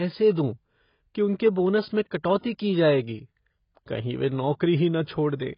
कैसे दूँ कि उनके बोनस में कटौती की जाएगी? कहीं वे नौकरी ही न छोड़ दें।